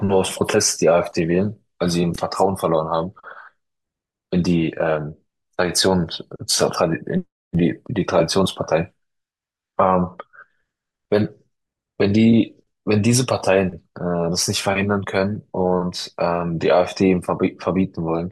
nur aus Protest die AfD wählen, weil sie eben Vertrauen verloren haben in die ähm, Tradition, in die, die Traditionspartei. Ähm, wenn, wenn die, wenn diese Parteien äh, das nicht verhindern können und ähm, die AfD eben verbi verbieten wollen,